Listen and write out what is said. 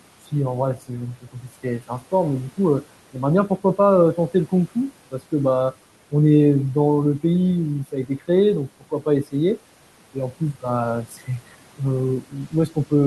si en vrai, c'est on- on- considère- c'est- c'est un sport, mais du coup, euh, j'aimerais bien, pourquoi pas, euh, tenter le kung-fu, parce que bah, on est dans le pays où ça a été créé, donc pourquoi pas essayer. Et en plus, bah, c'est, euh, où est-ce qu'on peut